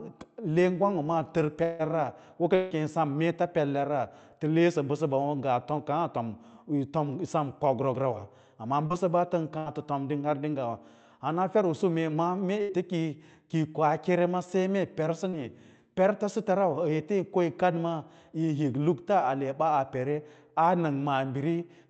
le gmag wa maa tar pdera u kana kee sem meets pelerra ta lesə nəsə ba wa nga ngwa laa a tom yei tom yisem kokrokrawa ammaus yi kad maa yo huk lukta ale baa pere aa nang maabiri